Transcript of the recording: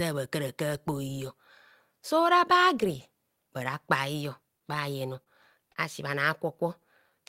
bha karaka kpoi, so ra ba aggrey bhara kpai bhayen asi bhanai akwo kwo